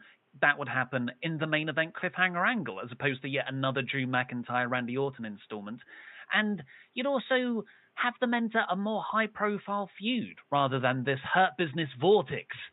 that would happen in the main event cliffhanger angle, as opposed to yet another Drew McIntyre Randy Orton installment. And you'd also have them enter a more high profile feud rather than this hurt business vortex